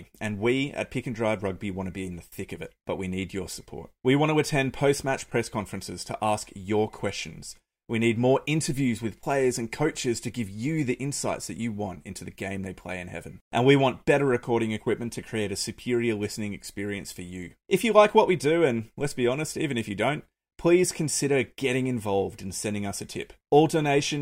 and we at Pick and Drive Rugby want to be in the thick of it, but we need your support. We want to attend post match press conferences to ask your questions. We need more interviews with players and coaches to give you the insights that you want into the game they play in heaven. And we want better recording equipment to create a superior listening experience for you. If you like what we do, and let's be honest, even if you don't, please consider getting involved and sending us a tip. All donations